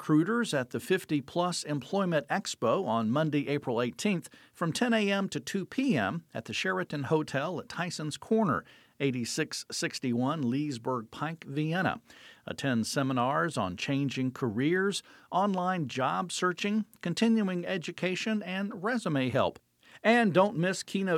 recruiters at the 50 Plus Employment Expo on Monday, April 18th from 10 a.m. to 2 p.m. at the Sheraton Hotel at Tyson's Corner, 8661 Leesburg Pike, Vienna. Attend seminars on changing careers, online job searching, continuing education, and resume help. And don't miss keynote